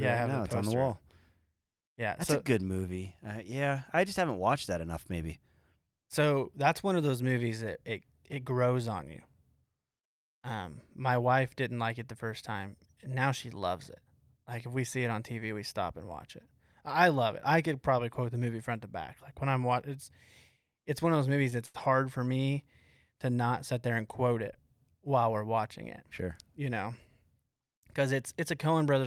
yeah, right now. It's on the wall. Yeah. That's so, a good movie. Uh, yeah. I just haven't watched that enough, maybe. So, that's one of those movies that it, it grows on you. Um, my wife didn't like it the first time. Now she loves it. Like if we see it on TV, we stop and watch it. I love it. I could probably quote the movie front to back. Like when I'm watching, it's it's one of those movies. It's hard for me to not sit there and quote it while we're watching it. Sure. You know, because it's it's a Coen Brothers